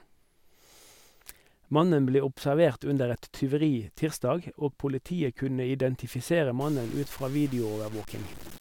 Mannen ble observert under et tyveri tirsdag og politiet kunne identifisere mannen ut fra videoovervåking.